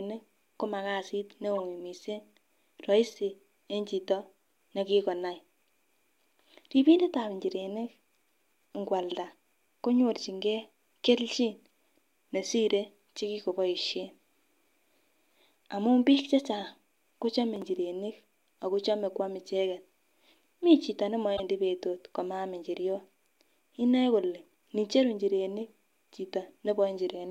komakasit neo missing, roisi en chito nekikonai. Ripidetab inchirenik ikwalda konyorchigee keljin nesire chekikoboishen amun bik chechang kochome inchirenik ako chome kwam icheket, Mii chito nemowendii betut kaam inchiriot inoe kole nicheru chito neboe inchirenik